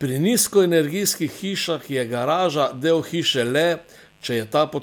Pri nizkoenergijskih hišah je garaža del hiše le, če je ta